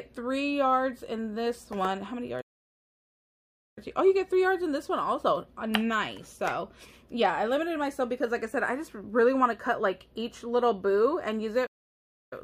three yards in this one. How many yards? Oh, you get three yards in this one also. Uh, nice. So yeah, I limited myself because like I said, I just really want to cut like each little boo and use it